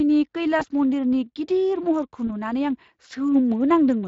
कैलास मन्दिरनि गिदिर महरखौ नुनानै आं सोमोनांदोंमोन।